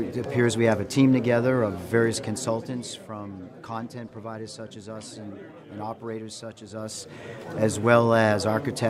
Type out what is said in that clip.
it appears we have a team together of various consultants from content providers such as us and, and operators such as us, as well as architects,